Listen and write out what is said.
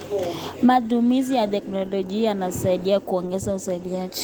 Matumizi ya teknolojia yanasaidia kuongeza uzalishaji.